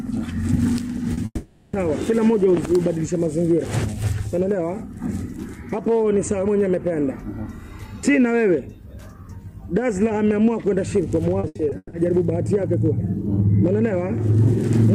sawa, kila mmoja ubadilisha mazingira, unaelewa hapo ni sawa, mwenye amependa si na wewe Dazla ameamua kwenda shirki, muache akajaribu bahati yake kwa Mwanaelewa?